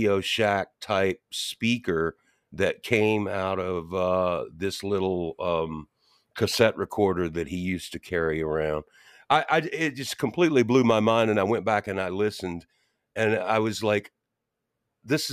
Shack type speaker that came out of uh, this little um, cassette recorder that he used to carry around. I, I, it just completely blew my mind. And I went back and I listened and I was like, this